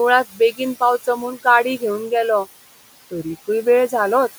देवळांत बेगीन पावचो म्हूण गाडी घेवन गेलों, तरीकय वेळ जालोच.